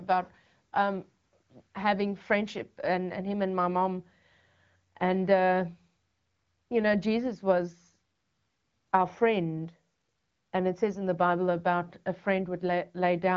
about um, having friendship and, and him and my mom. And, uh, you know, Jesus was our friend. And it says in the Bible about a friend would lay, lay down